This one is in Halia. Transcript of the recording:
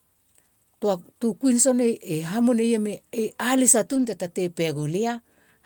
tu kuin sono i hamuneiema i alisa tun te ta te peiegulia